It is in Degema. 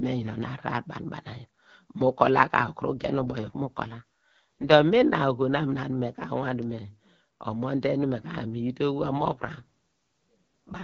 yinonen a hrar banu banu yor, mu kol- aka ukuru mu gen ubo yor mu ko- a dor mina oho na nu uwan du me omon de nu me ka mi yite omovuram banu